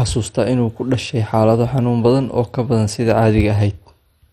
xasuustaa inuu ku dhashay xaalado xanuun badan oo ka badan sidii caadiga ahayd.